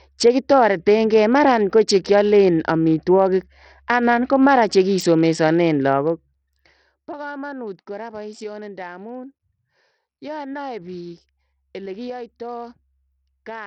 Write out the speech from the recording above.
chekitareteen gei maraan ko chekiyaleen amitwagiik anan ko mara chekisomeshanen lagook ,bo kamanut kora boisioni ndamuun nae biik ole kiyaitaa